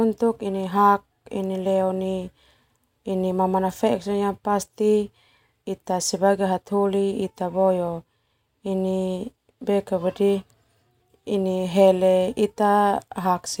hal leo nai mamanak feek sona ita sebagai hataholi ita hele ita hak